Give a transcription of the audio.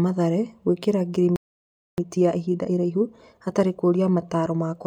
Mathare gwĩkĩra ngirimiti ya ihinda iraihu hatarĩ kũria mataro makwa"